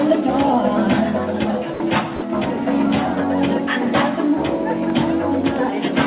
the dawn.